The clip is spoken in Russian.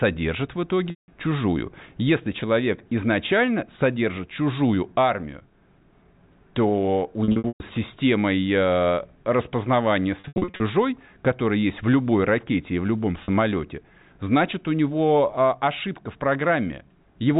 содержит в итоге чужую. Если человек изначально содержит чужую армию, то у него с системой э, распознавания свой-чужой, который есть в любой ракете и в любом самолете, значит, у него э, ошибка в программе. Его